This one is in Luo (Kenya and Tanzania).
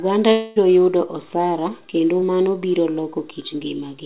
Oganda biro yudo osara kendo mano biro loko kit ngima gi